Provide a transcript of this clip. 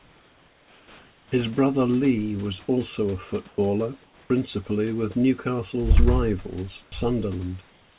His brother Lee was also a footballer, principally with Newcastle's rivals Sunderland.